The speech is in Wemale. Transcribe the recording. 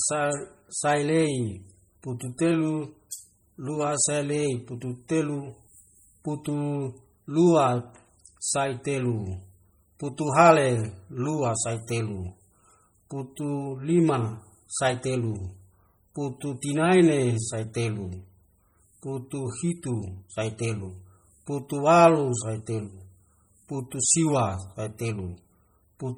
sa sailei, putu telu lua sailei, putu telu putu lua, saitulu, putu hale lua sai telu, putu lima saitelu, putu tinaene saitelu, putu hitu saitelu, putu walu saitelu, putu siwa saitelu,